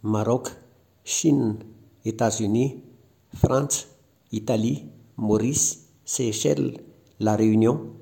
Maraoka, Shina, Etazonia, Frantsa, Italia, Maorisy, Seychelles, La Réunion,